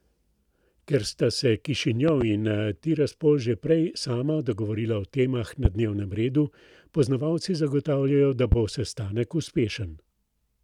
Ker sta se Kišinjov in Tiraspol že prej sama dogovorila o temah na dnevnem redu, poznavalci zagotavljajo, da bo sestanek uspešen.